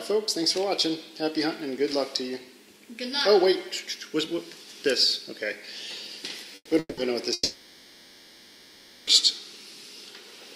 folks, thanks for watching. Happy hunting and good luck to you. Good luck. Oh, wait, what's what, this? Okay. We even know what this first,